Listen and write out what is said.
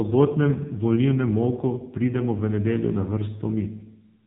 sobotnem volilnem molku pridemo v nedeljo na vrsto mi.